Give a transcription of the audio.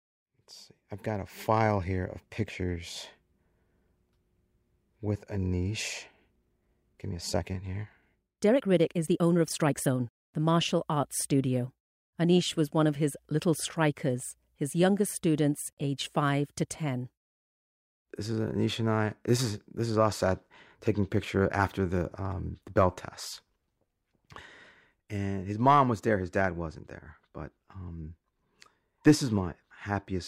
I've got a file here of pictures with Anish. Give me a second here. Derek Riddick is the owner of Strike Zone, the martial arts studio. Anish was one of his little strikers, his youngest students, age 5 to 10. This is Anish and I. This is this is us at taking picture after the um, the belt test. And his mom was there, his dad wasn't there, but um, this is my happiest